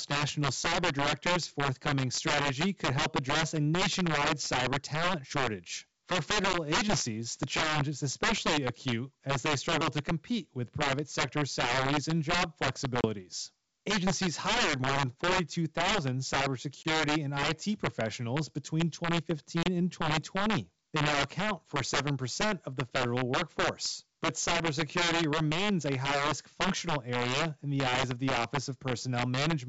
National Cyber Director's forthcoming strategy could help address a nationwide cyber talent shortage. For federal agencies, the challenge is especially acute as they struggle to compete with private sector salaries and job flexibilities. Agencies hired more than 42,000 cybersecurity and IT professionals between 2015 and 2020. They now account for 7% of the federal workforce. But cybersecurity remains a high risk functional area in the eyes of the Office of Personnel Management.